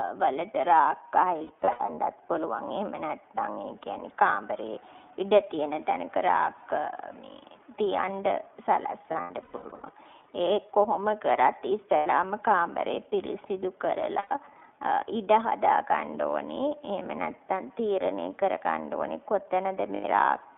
වලට රාක්ක හයි කරන්ඩත් පුළුවන් එහෙම නැත්තන් ඒ කියන්නේ කාමරේ ඉඩ තියෙන තැනක රාක්ක තියන්ඩ සලස්සන්ඩ පුළුවන්. ඒ කොහොම කරත් ඉස්සල්ලාම කාමරේ පිරිසිදු කරලා ඉඩ හදාගන්ඩ ඕනේ. එහෙම නැත්තන් තීරණය කරගන්ඩ ඕනේ කොතනද රාක්ක